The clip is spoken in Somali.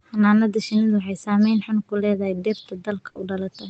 Xannaanada shinnidu waxay saameyn xun ku leedahay dhirta dalka u dhalatay.